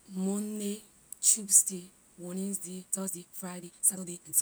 Monday tuesday wednesday thursday friday saturday and